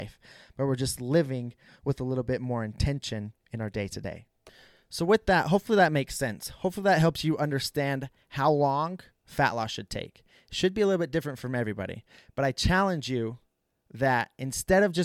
but we're just living with a little bit more intention in our day to day. So, with that, hopefully that makes sense. Hopefully that helps you understand how long fat loss should take. Should be a little bit different from everybody, but I challenge you that instead of just